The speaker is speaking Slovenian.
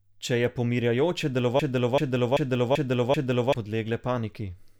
Če je pomirjajoče deloval podlegle paniki.